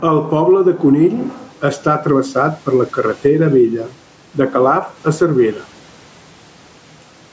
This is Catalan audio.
El poble de Conill està travessat per la carretera vella de Calaf a Cervera.